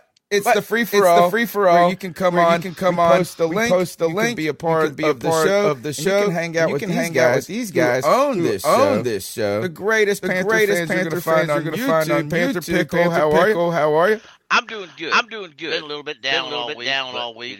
But it's the free for all where you can come on. We post the link. You can be a part of the show and you can hang out with these guys who own this show. The greatest Panther fans you're going to find on YouTube. Panther Pickle, how are you? I'm doing good. Been a little bit down all week,